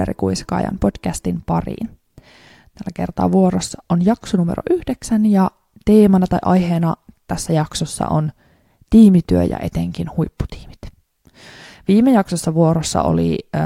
Koodarikuiskaajan podcastin pariin. Tällä kertaa vuorossa on jakso numero yhdeksän ja teemana tai aiheena tässä jaksossa on tiimityö ja etenkin huipputiimit. Viime jaksossa vuorossa oli äh,